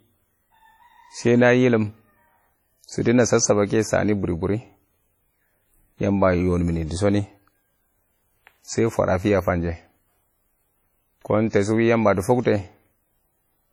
Shɛnɛ a yɪlɪm, shɪdo na chab-chabɛ kɛ shanɪ bwɪrɪ-bwɪrɪ, Yamba a yɔ nɪ mɪnɪ dɪ shɪnɪ, shɛ fwara a fɪya fanshɛ, kɔn ɪng tɛ shɔ wɪ Yamba dɪ fʊktɛ,